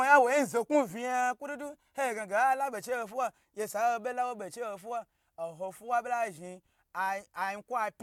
yan zokwa vna ku dudu oha labe cheyi nho fuwa gye sa hoba wo becheyi hofuwa ohofiwa bo la zhni oyinkwo apyi